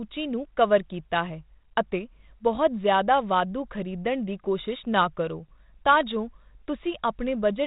ਸੂਚੀ ਨੂੰ ਕਵਰ ਕੀਤਾ ਹੈ, ਅਤੇ ਬਹੁਤ ਜ਼ਿਆਦਾ ਵਾਧੂ ਖਰੀਦਣ ਦੀ ਕੋਸ਼ਿਸ਼ ਨਾ ਕਰੋ, ਤਾਂ ਜੋ ਤੁਸੀਂ ਆਪਣੇ ਬਜਟ